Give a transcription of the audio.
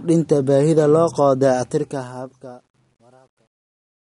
Kordhinta baahida loo qabo dayactirka hababka waraabka.